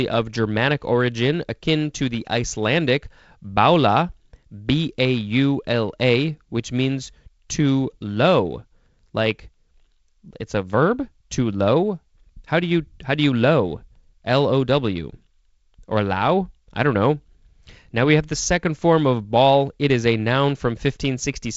of Germanic origin, akin to the Icelandic baula, B A U L A, which means to low. Like it's a verb to low. How do you how do you low? L O W or low? I don't know. Now we have the second form of bawl. It is a noun from 1566,